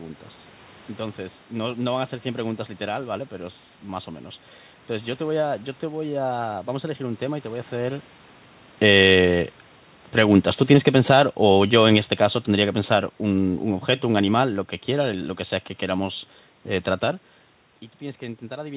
preguntas. Entonces, no, no van a ser 100 preguntas literal, ¿vale? Pero es más o menos. Entonces, yo te voy a, yo te voy a, vamos a elegir un tema y te voy a hacer eh, preguntas. Tú tienes que pensar, o yo en este caso tendría que pensar un, un objeto, un animal, lo que quiera, lo que sea que queramos eh, tratar. Y tú tienes que intentar